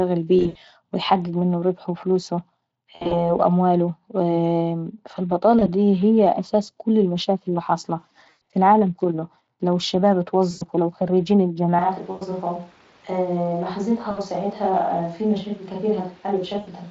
بيه وفلوسهم واموالهم، فالبطالة داي هي اساس كل المشاكل اللي حاصلة في العالم كله. لو خريجي الجامعات اتوظفوا لحظتها وساعتها مشاكل كاتيرة هتتحل بشكل